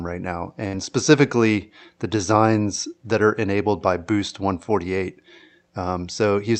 right now, and specifically the designs that are enabled by Boost 148. Um, so he was